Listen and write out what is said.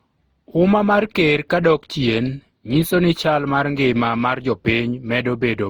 umma mar ker ka dok chien nyiso ni chal mar ngima mar jopiny medo bedo